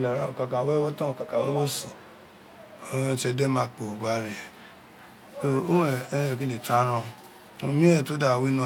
ara, ikan ka we enọtọn oken ka wi ewo sin, eren urun di edema kporo gba ren so uwèrè eren kele fan ren o, urun miren to da io nọ